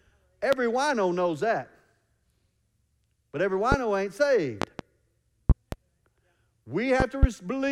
Every wino knows that. But every wino ain't saved. We have to re- believe